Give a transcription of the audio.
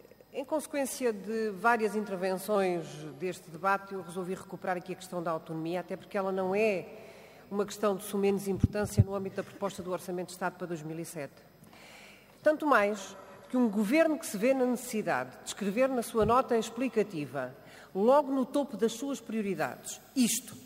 em consequência de várias intervenções deste debate, eu resolvi recuperar aqui a questão da autonomia, até porque ela não é uma questão de sumenos importância no âmbito da proposta do Orçamento de Estado para 2007. Tanto mais que um governo que se vê na necessidade de escrever na sua nota explicativa, logo no topo das suas prioridades, isto,